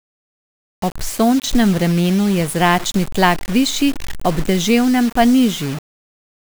Ob sončnem vremenu je zračni tlak višji, ob deževnem pa nižji.